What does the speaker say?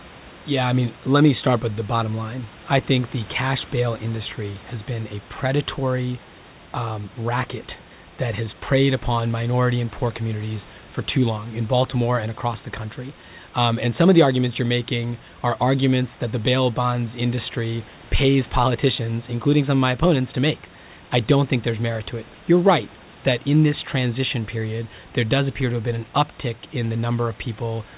Yeah, I mean, let me start with the bottom line. I think the cash bail industry has been a predatory um, racket that has preyed upon minority and poor communities for too long in Baltimore and across the country. Um, and some of the arguments you're making are arguments that the bail bonds industry pays politicians, including some of my opponents, to make. I don't think there's merit to it. You're right that in this transition period, there does appear to have been an uptick in the number of people